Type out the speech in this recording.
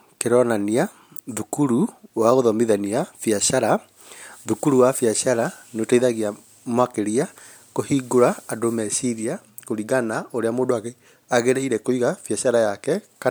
kĩronania thukuru wa gũthomithania biacara, thukuru wa biacara nĩ ũteithagia makĩrĩa kũhingũra andũ meciria kũringana na ũrĩa mũndũ agĩrĩire kũiga biacara yake,